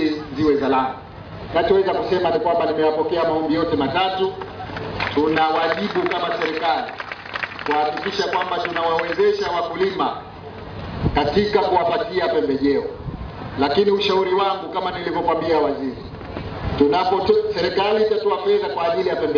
hili ziwe za lami. Nachoweza kusema ni kwamba nimeyapokea maombi yote matatu. Tuna wajibu kama serikali kuhakikisha kwamba tunawawezesha wakulima katika kuwapatia pembejeo, lakini ushauri wangu kama nilivyokwambia waziri, tunapo serikali itatoa fedha kwa ajili ya